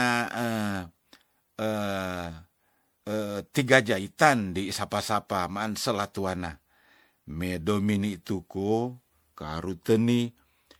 tiga jaitan dei sapa sapa mean sela tuanna medomini tuko karu teni